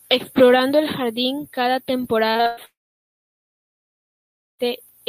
Explorando el jardín cada temporada ofrece